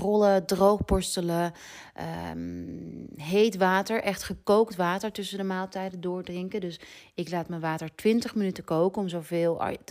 rollen, droogborstelen, ehm, heet water, echt gekookt water tussen de maaltijden doordrinken. Dus ik laat mijn water 20 minuten koken om zoveel. Dat